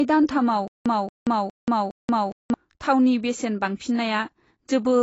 दानथामाव थावनि बेसेन बांफिन्नाया जोबोद